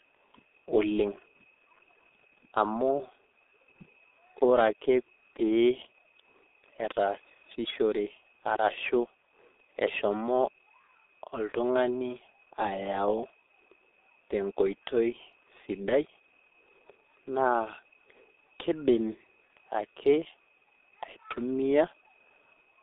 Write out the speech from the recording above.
oleng amu ore ake pee etaasishore arashu eshomo oltungani ayau tenkoitoi sidai naa kidim ake aitumia